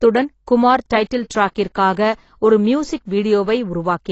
Kumar title டிராக்கிற்காக ஒரு music வீடியோவை உருவாக்கினார்.